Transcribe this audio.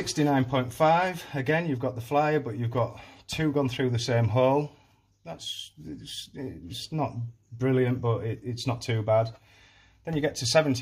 69.5, again you've got the flyer but you've got two gone through the same hole, that's it's, it's not brilliant, but it, it's not too bad. Then you get to 70